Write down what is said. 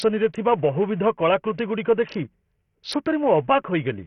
ଥିବା ବହୁବିଧ କଳାକୃତିଗୁଡ଼ିକ ଦେଖି ସତରେ ମୁଁ ଅବାକ୍ ହୋଇଗଲି।